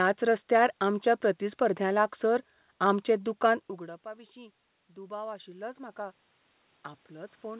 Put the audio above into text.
त्याच रस्त्यार आमच्या प्रतिस्पर्ध्यां लागसार आमचें दुकान उगडपाविशीं दुबाव आशिल्लोच म्हाका. आपलोच फोंड